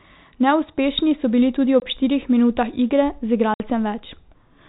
Neuspešni so bili tudi ob štirih minutah igre z igralcem več.